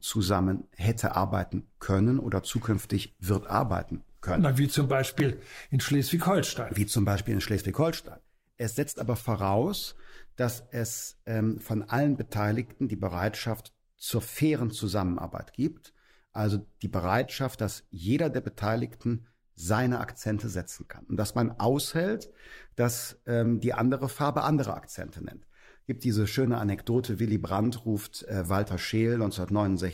zusammen hätte arbeiten können oder zukünftig wird arbeiten können. Na, wie zum Beispiel in Schleswig-Holstein. Wie zum Beispiel in Schleswig-Holstein. Es setzt aber voraus, dass es ähm, von allen Beteiligten die Bereitschaft zur fairen Zusammenarbeit gibt. Also die Bereitschaft, dass jeder der Beteiligten seine Akzente setzen kann. Und dass man aushält, dass ähm, die andere Farbe andere Akzente nennt. Gibt diese schöne Anekdote, Willy Brandt ruft äh, Walter Scheel 1969